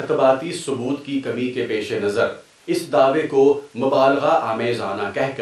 کتباتی ثبوت کی کمی کے پیش نظر اس دعوے کو 'مبالغہ آمیزانہ' کہہ